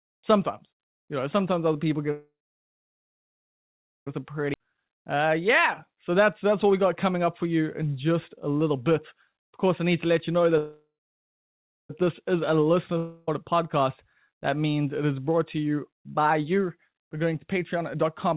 Sometimes, you know, sometimes other people give some pretty Uh, yeah. So that's that's what we got coming up for you in just a little bit. Of course, I need to let you know that this is a listener-supported podcast. That means it is brought to you by you. We're going to patreon.com